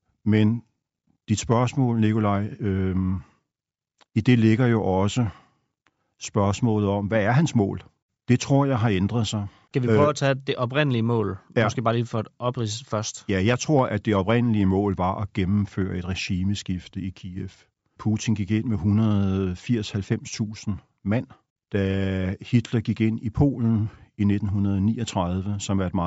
Men dit spørgsmål, Nikolaj, øh, i det ligger jo også spørgsmålet om, hvad er hans mål? Det tror jeg har ændret sig. Kan vi prøve øh, at tage det oprindelige mål? Ja. Måske bare lige for et oprids først. Ja, jeg tror, at det oprindelige mål var at gennemføre et regimeskifte i Kiev. Putin gik ind med 180-90.000 mand, da Hitler gik ind i Polen i 1939, som er et meget